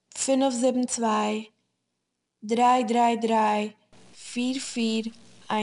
פינף זיבן צוויי דריי דריי דריי פיר פיר